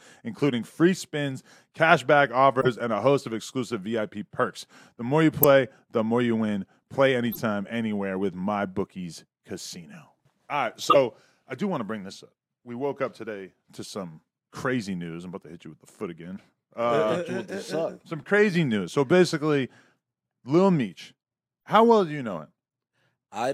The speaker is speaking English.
including free spins, cashback offers, and a host of exclusive VIP perks. The more you play, the more you win. Play anytime, anywhere with MyBookie's Casino. All right, so I do want to bring this up. We woke up today to some crazy news. I'm about to hit you with the foot again. Uh, some crazy news. So basically, Lil Meech. How well do you know him? I